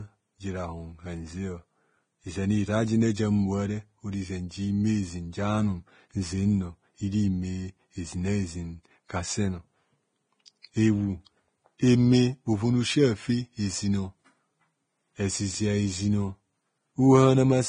ji rehon hanzeo. Izen itha ja bhoa re ora izen ja anum nzeng ji ima hezina hezin enub eme bhoven osi afe hezina ezin ezezia hezin ohahan masa